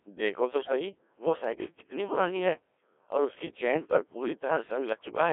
دیکھو تو سہی وہ سائیکل کتنی پرانی ہے اور اس کی چین پر پوری طرح زنگ لگ چکا ہے۔